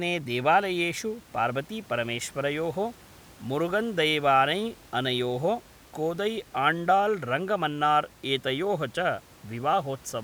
देवालयेषु पार्वतीपरमेश्वरयोः, मुरुगन्दैवानै अनयोः, कोदैआण्डाल् रङ्गमन्नार् एतयोः च विवाहोत्सवाः